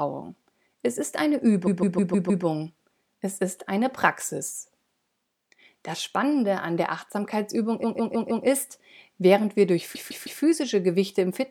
Es ist eine Übung. Es ist eine Praxis. Das Spannende an der Achtsamkeitsübung ist, während wir durch physische Gewichte im